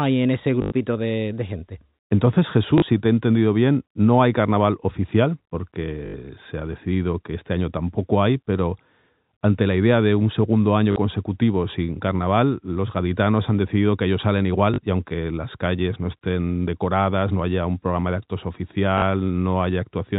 hay en ese grupito de gente. Entonces Jesús, si te he entendido bien, no hay carnaval oficial, porque se ha decidido que este año tampoco hay, pero ante la idea de un segundo año consecutivo sin carnaval, los gaditanos han decidido que ellos salen igual y aunque las calles no estén decoradas, no haya un programa de actos oficial, no haya actuaciones